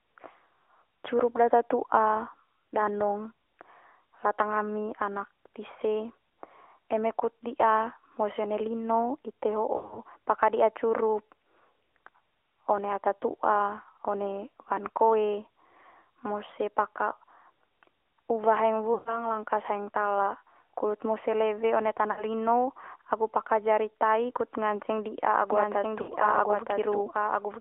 Curup data tu'a danong latang ami anak dise eme kut di'a mose one lino ite ho'o paka di'a curup, one ata tu'a, one wan koe mose paka uwa haeng wulang langkas haeng ntala kudut mose lewe one tana lino agu paka jari tai kut nganceng dia agu ata tu'a agu weki ru.